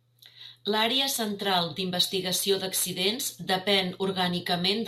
L'Àrea Central d'Investigació d'Accidents depèn orgànicament